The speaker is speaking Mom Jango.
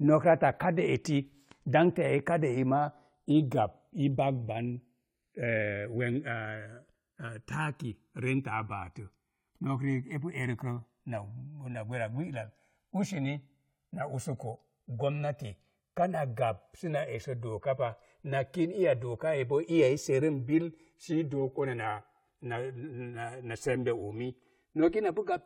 nok rata kadə eti, dante a i kadə eyi maa, i gab i bag ban rentaa baatə. Nok riik epu erərə na gwera gbilal, useni na usuko, gomnati kana gab səna eso dooka pa, na kin iya dooka rəi boo iya i serəm bil sii duuk ona na na oomii. Nok ina pu gabtə